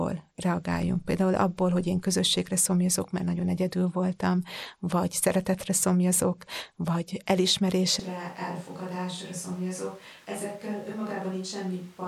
reagáljunk. Például abból, hogy én közösségre szomjazok, mert nagyon egyedül voltam, vagy szeretetre szomjazok, vagy el is elismerésre, elfogadásra szomjazok. Ezekkel önmagában nincs semmi baj